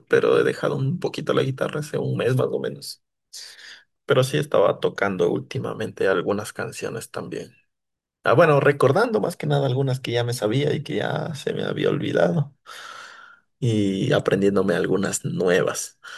pero he dejado un poquito la guitarra hace un mes más o menos. Pero sí estaba tocando últimamente algunas canciones también. Ah, bueno, recordando más que nada algunas que ya me sabía y que ya se me había olvidado. Y aprendiéndome algunas nuevas.